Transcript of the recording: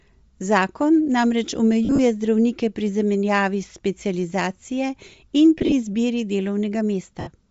Zakon namreč omejuje zdravnike pri zamenjavi specializacije in pri izbiri delovnega mesta.